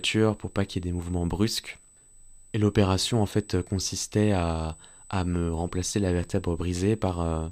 voiture pour pas qu'il y ait des mouvements brusques. Et l'opération en fait consistait à, me remplacer la vertèbre brisée par euh,